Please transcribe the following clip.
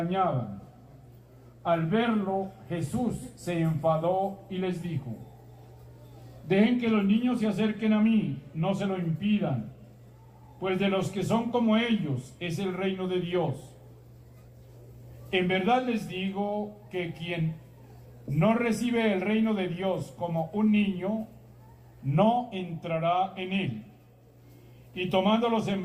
regañaban. Al verlo, Jesús se enfadó y les dijo, Dejen que los niños se acerquen a mí, no se lo impidan, pues de los que son como ellos es el reino de Dios. En verdad les digo que quien no recibe el reino de Dios como un niño, no entrará en él y tomándolos en